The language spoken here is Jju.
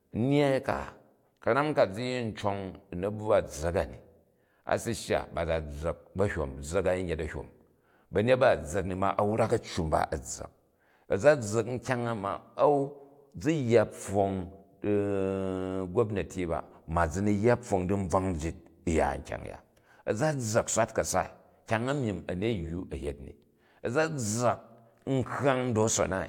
nnyyai ka, ka̱ram ka zi yin cong u nabvwa zza̱k a in a si shya ba za zza̱k ba̱hyom, zza̱k a yin yet a̱hyom. Ba̱nyet ba a̱ zza̱k ni ma, a wrak a̱ceu mba a̱ zza̱k, a̱ za zza̱k nkyang a ma a̱u zi yya pfong gobnati ba ma zi ni yya pfong di nbvak njit u ya kyangya. A̱za zza̱k swat ka̱ja kyang myin a̱neywu a̱ yet ni, a̱ za zza̱k nkhang ndoson na,